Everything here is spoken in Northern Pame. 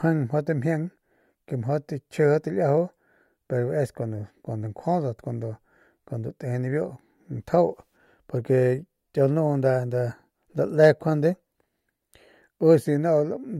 mjang mjau tamjiangke mjau takjiji taliajau pero es cuando nkjuaudat kuandu te nibiu ntjau porque kiau lanuunda le njuande u si nau